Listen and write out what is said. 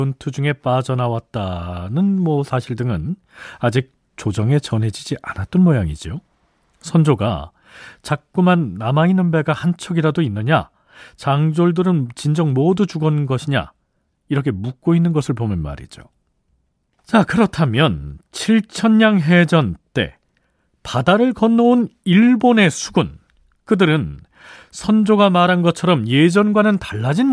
전투 중에 빠져나왔다는 뭐 사실 등은 아직 조정에 전해지지 않았던 모양이죠. 선조가 자꾸만 남아있는 배가 한 척이라도 있느냐, 장졸들은 진정 모두 죽은 것이냐, 이렇게 묻고 있는 것을 보면 말이죠. 자, 그렇다면, 칠천량 해전 때, 바다를 건너온 일본의 수군, 그들은 선조가 말한 것처럼 예전과는 달라진